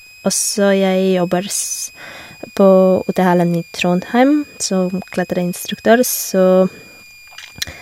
og så jeg jobber s på UteHallen i Trondheim, som klatreinstruktør, så